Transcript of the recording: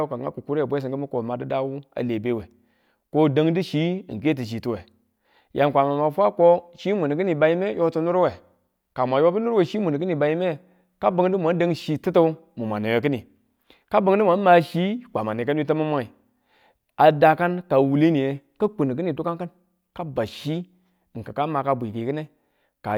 ki̱ngak ki̱kure we bwesim kimu ko madu daa wu a lebe we, ko da̱ng chi ke tichituwe yam kwama a fwa ko chi mun ki̱ni bayime ko yotu nirwe ka mwag yobu nirwe chi bayime ka bungdi ma da̱ng chititu mun mwa newe kini ka bungdi mwag ma chi kwama newe kini ka bungdi mwag ma chi kwama neka nwe tamag mwange a dakna ka wule niye ka kunu kini dukanki ka bau, chi kika maka bwiki kine ka